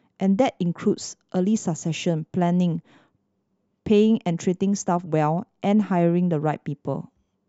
and that includes early succession planning paying and treating staff well and hiring the right people